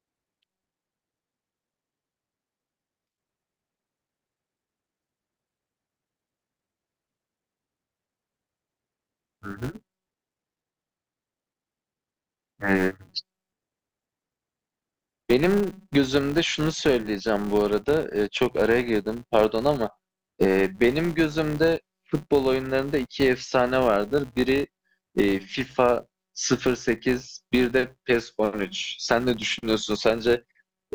Hı hı. Ee, Benim gözümde şunu söyleyeceğim bu arada. Ee, çok araya girdim pardon ama e, benim gözümde futbol oyunlarında iki efsane vardır. Biri e, FIFA 08, bir de PES on üç. Sen ne düşünüyorsun? Sence